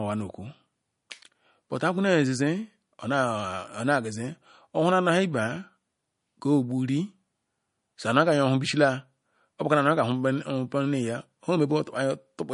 owah ne ku but agruu neh zeh zeh ma mah gaze owuna anoh ibeh-a keh ogoh gburi nkeyeka ogbushira obukala nhe ojor meh bu otu